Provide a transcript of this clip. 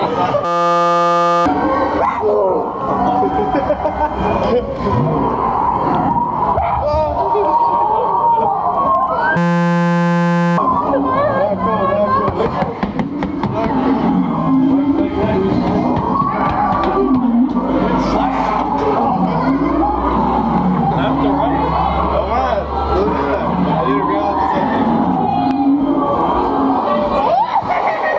Ha ha ha ha ha!